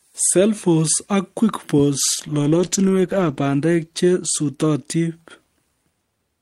celphose ak quickphos lolotinwekab bandek che sutotib